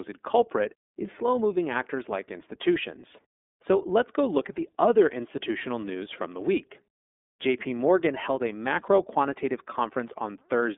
culprit is slow moving actors like institutions. So let's go look at the other institutional news from the week. JP Morgan held a macro quantitative conference on Thursday.